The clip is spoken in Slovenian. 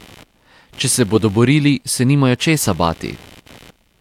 Če se bodo borili, se nimajo česa bati.